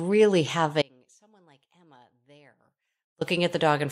really having looking at the dog in front